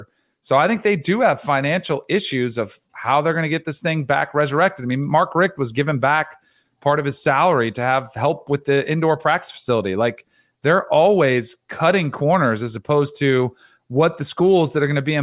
So I think they do have financial issues of how they're going to get this thing back resurrected. I mean, Mark Richt was given back part of his salary to have help with the indoor practice facility. Like they're always cutting corners as opposed to what the schools that are going to be in